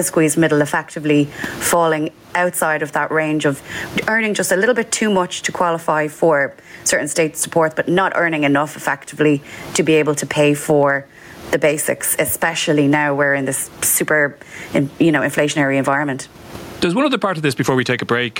squeeze middle effectively falling outside of that range of earning just a little bit too much to qualify for certain state support, but not earning enough effectively to be able to pay for the basics, especially now we're in this super you know, inflationary environment. There's one other part of this before we take a break,